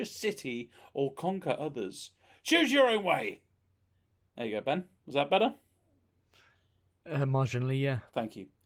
city, or conquer others. Choose your own way! There you go, Ben. Was that better? Uh, marginally, yeah. Thank you.